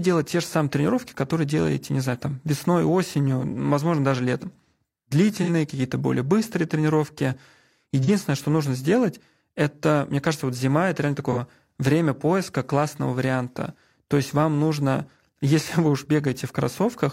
делать те же самые тренировки, которые делаете, не знаю, там весной, осенью, возможно, даже летом. Длительные, какие-то более быстрые тренировки. Единственное, что нужно сделать, это, мне кажется, вот зима — это реально такое время поиска классного варианта. То есть вам нужно, если вы уж бегаете в кроссовках,